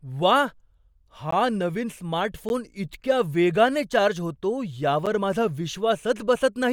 व्वा, हा नवीन स्मार्टफोन इतक्या वेगाने चार्ज होतो यावर माझा विश्वासच बसत